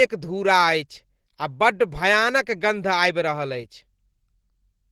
धूरा अछि आ बड्ड भयानक गन्ध आबि रहल अछि।